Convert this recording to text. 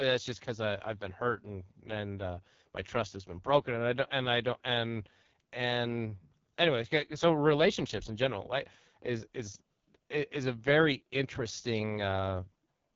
that's just because I've been hurt and and uh, my trust has been broken, and I don't and I don't and and anyways, so relationships in general, like is is is a very interesting. Uh,